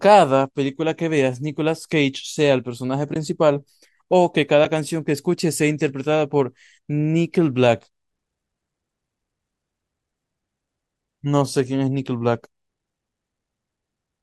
cada película que veas Nicolas Cage sea el personaje principal o que cada canción que escuches sea interpretada por Nickel Black. No sé quién es Nickel Black.